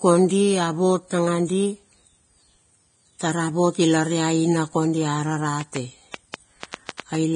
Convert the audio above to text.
kondi, avot nangandi vot lar ia ina kondi ararate. Ailar